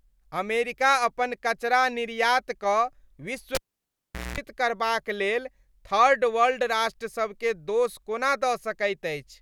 America अपन कचरा निर्यात कऽ विश्वकेँ करबाकलेल थर्ड वर्ल्ड राष्ट्रसभकेँ दोष कोना दऽ सकैत अछि?